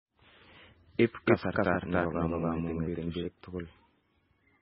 Ib kasarta nebo kamung'et eng' betusyek tugul.